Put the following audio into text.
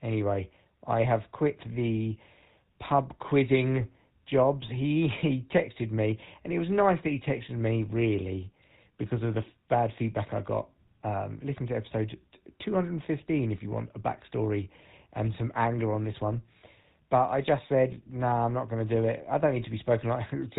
Anyway, I have quit the pub quizzing jobs. He he texted me, and it was nice that he texted me, really, because of the f- bad feedback I got. Um, listen to episode 215 if you want a backstory and some anger on this one. But I just said, nah, I'm not going to do it. I don't need to be spoken like,